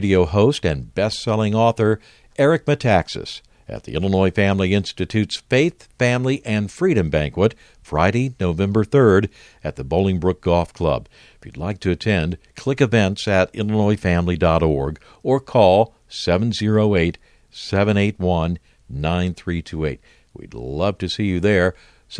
radio host and best selling author Eric Metaxas at the Illinois Family Institute's Faith, Family, and Freedom Banquet Friday, November 3rd at the Bolingbrook Golf Club. If you'd like to attend, click events at illinoisfamily.org or call 708 781 9328. We'd love to see you there.